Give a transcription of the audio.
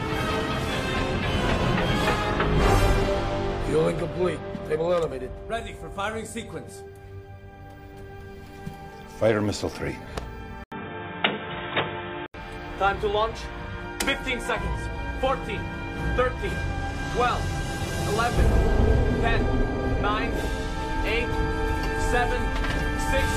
complete. Table elevated. Ready for firing sequence. Fighter missile three. Time to launch. 15 seconds. 14, 13, 12, 11, 10, 9, 8, 7,